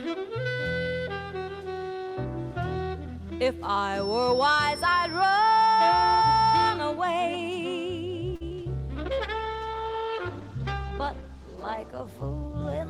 If I were wise, I'd run away. But like a fool in